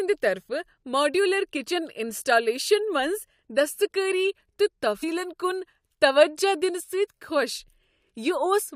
سٕندِ طرفہٕ modular kitchen installation منٛز دستکٲری تہٕ تفصیلن کن توجہ دنہٕ سۭتۍ خوش۔ یہ اوس